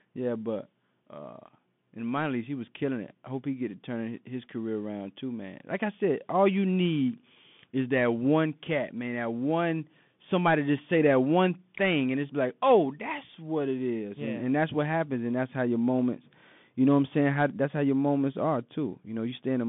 Yeah, but uh, in the minor leagues, he was killing it. I hope he get it turning his career around too, man. Like I said, all you need is that one cat, man. That one somebody just say that one thing, and it's like, oh, that's what it is, yeah. and, and that's what happens, and that's how your moments you know what I'm saying? How that's how your moments are too. You know, you stay in the